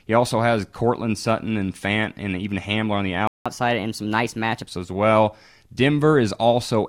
He also has Courtland Sutton and Fant and even Hamler on the outside and some nice matchups as well. Denver is also